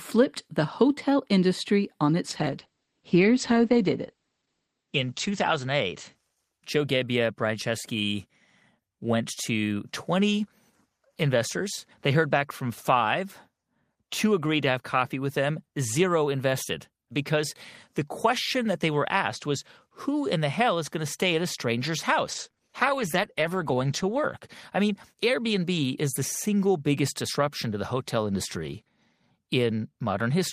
flipped the hotel industry on its head. Here's how they did it. In 2008, Joe Gebbia, Brian Chesky went to 20 investors. They heard back from five. Two agreed to have coffee with them, zero invested. Because the question that they were asked was who in the hell is going to stay at a stranger's house? How is that ever going to work? I mean, Airbnb is the single biggest disruption to the hotel industry in modern